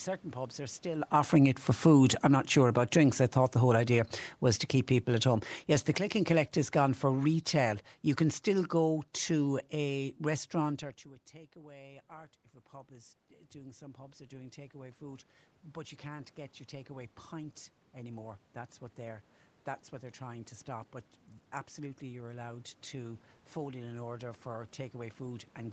certain pubs are still offering it for food. I'm not sure about drinks. I thought the whole idea was to keep people at home. Yes, the click and collect is gone for retail. You can still go to a restaurant or to a takeaway art if a pub is doing some pubs are doing takeaway food, but you can't get your takeaway pint anymore. That's what they're that's what they're trying to stop. But absolutely, you're allowed to fold in an order for takeaway food and go and